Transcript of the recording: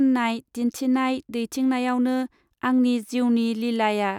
थोननाय दिन्थिनाय दैथिंनायावनो आंनि जीउनि लीलाया.